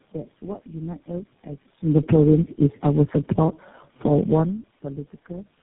that what unites us as Singaporeans is our support for one political